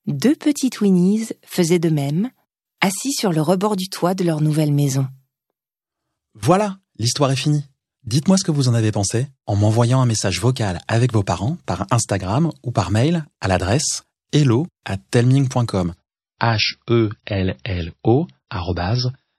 deux petites Winnies faisaient de même, assis sur le rebord du toit de leur nouvelle maison. Voilà, l'histoire est finie. Dites-moi ce que vous en avez pensé en m'envoyant un message vocal avec vos parents par Instagram ou par mail à l'adresse hello at telming.com. h e l l o